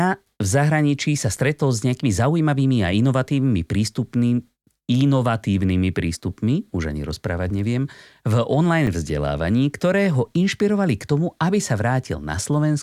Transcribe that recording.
v zahraničí sa stretol s nejakými zaujímavými a inovatívnymi prístupnými inovatívnymi prístupmi, už ani rozprávať neviem, v online vzdelávaní, ktoré ho inšpirovali k tomu, aby sa vrátil na Slovensko